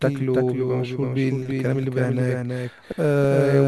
اللي بتاكله بيبقى مشهور بيه الكلام اللي بيبقى هناك آه،